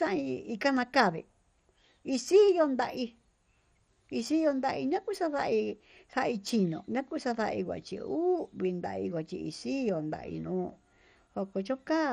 xaí ika nakavee ixiñondaí ixiñondaí nakuexa ndaí hi njaí chinó nakuixa ndaí kuache uu vindai kuachi xió ndainuu oko choka'a,